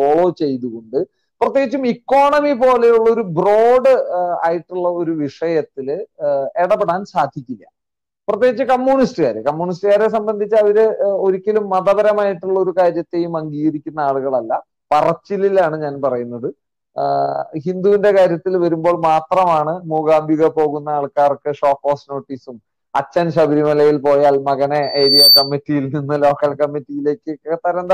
follow ചെയ്തുകൊണ്ട് പ്രത്യേകിച്ചും economy പോലെയുള്ള ഒരു ബ്രോഡ് ആയിട്ടുള്ള ഒരു വിഷയത്തിൽ ഇടപെടാൻ സാധിക്കില്ല പ്രത്യേകിച്ച് കമ്മ്യൂണിസ്റ്റുകാര് കമ്മ്യൂണിസ്റ്റുകാരെ സംബന്ധിച്ച് അവര് ഒരിക്കലും മതപരമായിട്ടുള്ള ഒരു കാര്യത്തെയും അംഗീകരിക്കുന്ന ആളുകളല്ല പറച്ചിലിലാണ് ഞാൻ പറയുന്നത് ഹിന്ദുവിന്റെ കാര്യത്തിൽ വരുമ്പോൾ മാത്രമാണ് മൂകാംബിക പോകുന്ന ആൾക്കാർക്ക് ഷോക്കോസ് നോട്ടീസും അച്ഛൻ ശബരിമലയിൽ പോയാൽ മകനെ ഏരിയ കമ്മിറ്റിയിൽ നിന്ന് ലോക്കൽ കമ്മിറ്റിയിലേക്ക് തരം